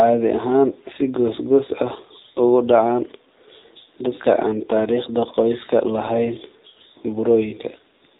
caadi ahaan si goos-goos ah ugu dhacaan dadka aan taariikhda qoyska lahayn burooyinka.